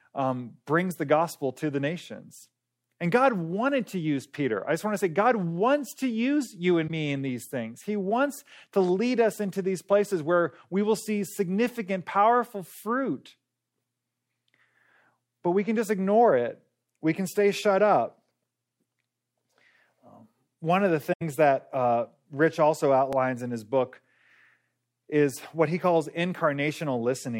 um, brings the gospel to the nations. And God wanted to use Peter. I just want to say, God wants to use you and me in these things. He wants to lead us into these places where we will see significant, powerful fruit. But we can just ignore it, we can stay shut up. Um, one of the things that uh, Rich also outlines in his book is what he calls incarnational listening,